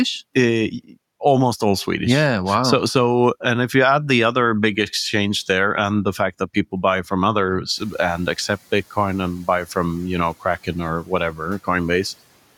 Uh, almost all Swedish. Yeah, wow. So, so, and if you add the other big exchange there and the fact that people buy from others and accept Bitcoin and buy from, you know, Kraken or whatever, Coinbase,